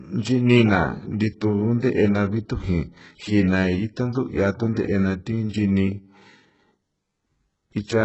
nchinina ndithu runde' ena bithujin jina itha thu yaa thuethe na thi inchin ni icha